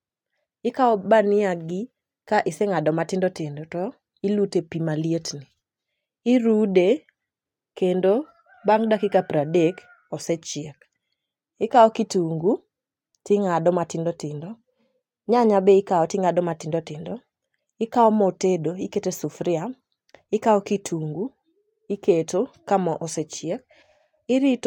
. Ikawo bania gi ka iseng'ado matindotindo to ilute pii malietni. Irude kendo bang' dakika pra dek osechiek. ikawo kitungu ting'ado matindotindo, nyanya be ikawo ting'ado matindotindo ikawo moo tedo ikete sufria ikawo kitungu iketo ka moo osechiek, irito